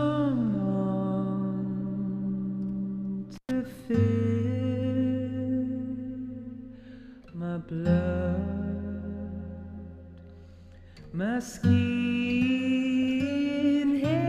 someone fill my blood, my skin.